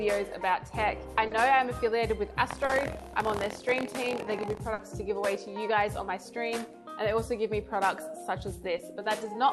videos about tech. I know I'm affiliated with Astro. I'm on their stream team. They give me products to give away to you guys on my stream and they also give me products such as this. But that does not